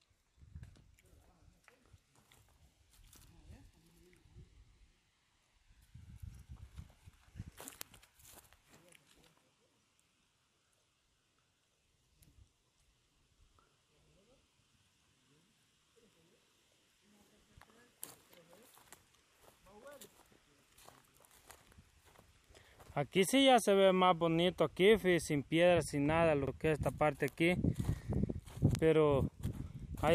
Aquí sí ya se ve más bonito aquí, sin piedra, sin nada, lo que es esta parte aquí. Pero ahí